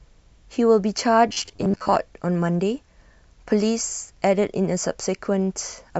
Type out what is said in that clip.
he will be charged in court on Monday Police added in A subsequent